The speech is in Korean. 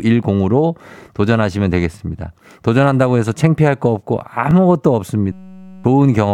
8910으로 도전하시면 되겠습니다. 도전한다고 해서 챙피할 거 없고 아무것도 없습니다. 좋은 경험이